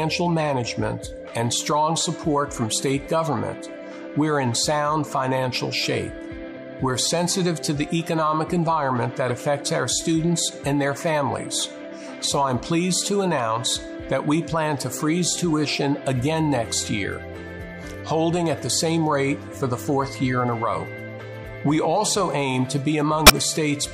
management and strong support from state government, we're in sound financial shape. We're sensitive to the economic environment that affects our students and their families. So I'm pleased to announce that we plan to freeze tuition again next year, holding at the same rate for the fourth year in a row. We also aim to be among the state's